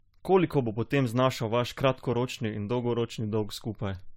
Koliko bo potem znašal vaš kratkoročni in dolgoročni dolg skupaj?